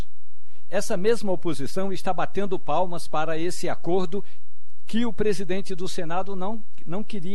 Essa mesma oposição está batendo palmas para esse acordo que o presidente do Senado não, não queria